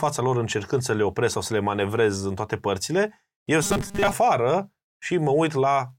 fața lor încercând să le opresc sau să le manevrez în toate părțile, eu sunt de afară și mă uit la